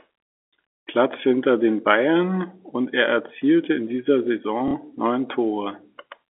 Platz hinter den Bayern und er erzielte in dieser Saison neun Tore.